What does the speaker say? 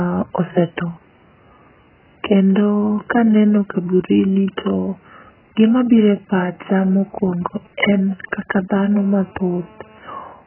osetho. Kendo ka aneno kaburini to gima biro e pacha mokongo en kaka dhano mathoth